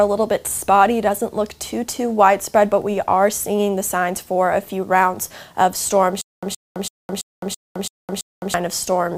a little bit spotty doesn't look too too widespread but we are seeing the signs for a few rounds of storms line of storms